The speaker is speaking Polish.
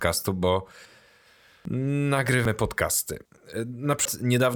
podcastu, bo nagrywamy podcasty. Na przykład niedawno